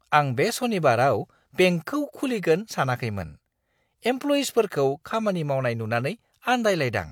आं बे सनिबाराव बेंकखौ खुलिगोन सानाखैमोन। एमप्ल'इयिफोरखौ खामानि मावनाय नुनानै आन्दायलायदां।